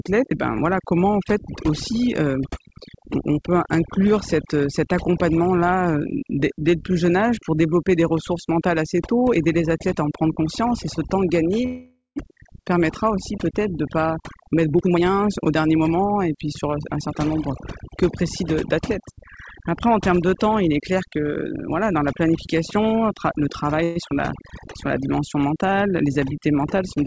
athlètes. Et ben voilà comment en fait aussi euh, on peut inclure cette, euh, cet accompagnement-là euh, dès, le plus jeune âge pour développer des ressources mentales assez tôt, aider les athlètes à en prendre conscience et ce temps gagné permettra aussi peut-être de pas mettre beaucoup de moyens au dernier moment et puis sur euh, un certain nombre que précis d'athlètes. Après, en termes de temps, il est clair que voilà, dans la planification, le travail sur la sur la dimension mentale, les habiletés mentales sont